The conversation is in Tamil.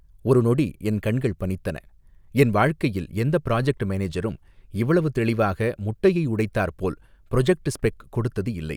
ஒரு நொடி என் கண்கள் பனித்தன என் வாழ்க்கையில் எந்த ப்ராஜக்ட் மேனேஜரும் இவ்வளவு தெளிவாக முட்டையை உடைத்தாற்போல ப்ரொஜக்ட் ஸ்பெக் கொடுத்தது இல்லை.